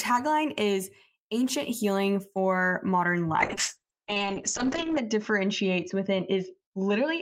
tagline is ancient healing for modern life. And something that differentiates within is literally